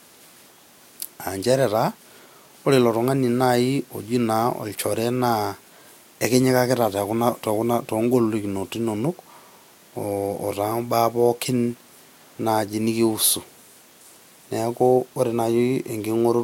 . Aa nchere taa ore naji ilo tungani oji naji olchore naa ekinyikata too ngolikinot inonok , otoombaa pookin naji nikihusu . Niaku ore naji enkingorunoto